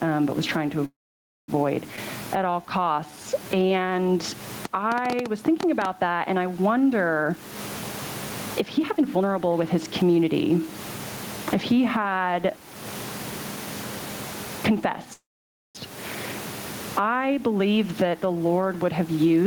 um, but was trying to avoid at all costs. And I was thinking about that and I wonder if he had been vulnerable with his community, if he had confessed, I believe that the Lord would have used